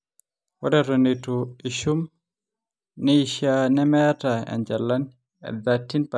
ore eton itu ishum neeishiaa nemeeta enchalan e 13%